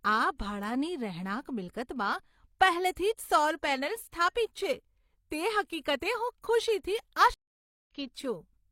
આ ભાડાની રહેણાંક મિલકતમાં પહેલેથી જ સૌર પેનલ્સ સ્થાપિત છે, તે હકીકતે હું ખુશીથી આશ્ચર્યચકિત છું.